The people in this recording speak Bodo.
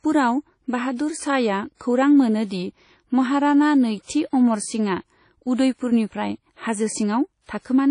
ज'धपुरआव बाहादुर शाहया खौरां मोनो दि महाराणा नैथि अमर सिंहआ उदयपुरनिफ्राय हाजो सिङाव थाखोमानो